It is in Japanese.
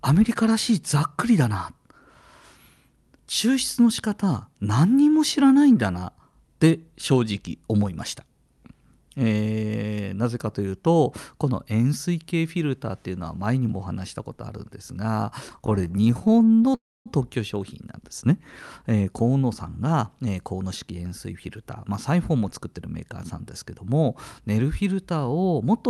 アメリカらしいざっくりだな抽出の仕方何にも知らないんだなって正直思いました。えー、なぜかというとこの円錐形フィルターっていうのは前にもお話したことあるんですがこれ日本の特許商品ですね。えー、河野さんが、えー、河野式塩水フィルター、まあ、サイフォンも作ってるメーカーさんですけども、ネルフィルターをもっと